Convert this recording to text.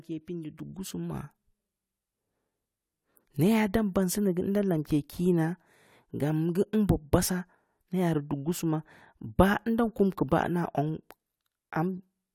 piin dii, duk gussum ya, neyha dan senii geu nda lamke kii naa, gan geu nbob bassaah, neyha rii duk gussumaa, baah ndan kum keu baah naa zong, amm